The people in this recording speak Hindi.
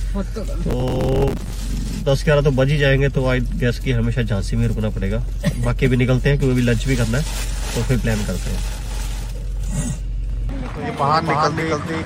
तो दस ग्यारह तो बज ही जाएंगे तो आई गैस की हमेशा झांसी में रुकना पड़ेगा बाकी भी निकलते हैं क्योंकि लंच भी करना है तो फिर प्लान करते हैं तो ये बाहर निकलते एक